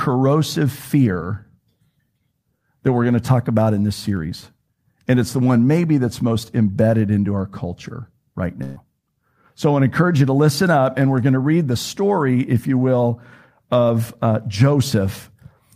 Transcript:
corrosive fear that we're going to talk about in this series. And it's the one maybe that's most embedded into our culture right now. So I want to encourage you to listen up, and we're going to read the story, if you will, of uh, Joseph,